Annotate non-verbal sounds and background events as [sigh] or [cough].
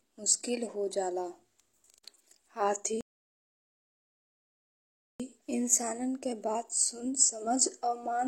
मुश्किल हो जाला। [noise] हाथी इंसानन के बात सुन, समझ और मान